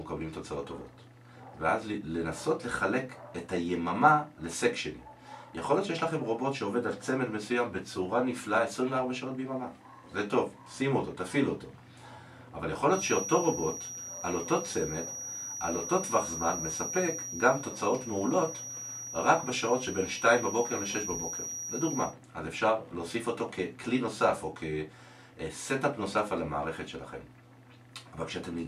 מקבלים תוצאות טובות. ואז לנסות לחלק את היממה לסקשנים. יכול להיות שיש לכם רובוט שעובד על צמד מסוים בצורה נפלאה 24 שעות ביממה. זה טוב, שימו אותו, תפעילו אותו. אבל יכול להיות שאותו רובוט, על אותו צמד, על אותו טווח זמן, מספק גם תוצאות מעולות רק בשעות שבין 2 בבוקר ל-6 בבוקר. לדוגמה, אז אפשר להוסיף אותו ככלי נוסף או כסטאפ נוסף על המערכת שלכם. אבל כשאתם